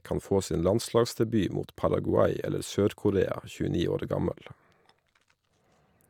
kan få sin landslagsdebut mot Paraguay eller Sør-Korea, 29 år gammel.